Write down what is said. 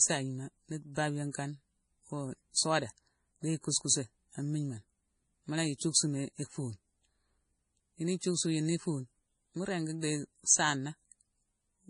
sagna ni babiyone kan oo soda, déye kuskusé an migne mune. Mu la yick ijughsuma i fune. Yune ijughsu yune ni fune, mu ringi déye saana,